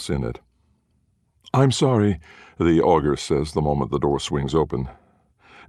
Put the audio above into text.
in it. I'm sorry, the augur says the moment the door swings open.